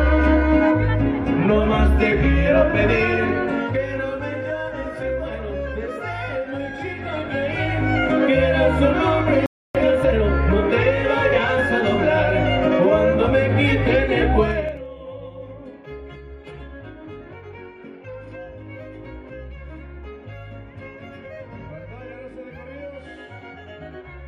más te quiero pedir Que no me llores el bueno Desde muy chico creí Que eres un hombre tercero No te vayas a doblar Cuando me quites